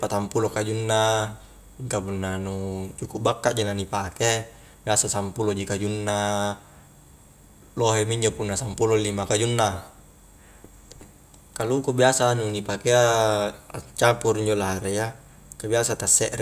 patang pulo kajunna mingka punna juku' bakka ji na ni pake biasa sampulo ji kajunna, lohe mi injo punna sampulo lima kajunna kaluku biasa nu ni pakea campuru injo laharayya, ka biasa ta'sekre